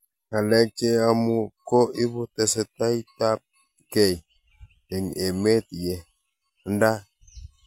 Ngalek che kiamua ko ibu testaitab kei eng' emet ye nda